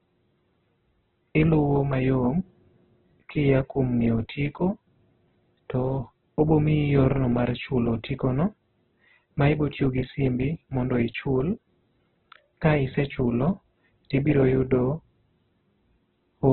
Iluwo mayom kiya kuom nyiewo otiko to obomii yorno mar chulo otikono, ma ibiro tiyo gi simbi mondo ichul. Ka isechulo to ibiro yudo